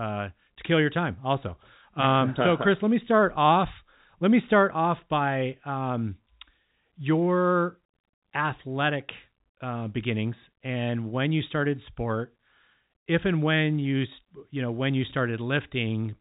uh, to kill your time, also. Um, so, Cris, let me start off. Let me start off by um, your athletic uh, beginnings and when you started sport if and when you you know when you started lifting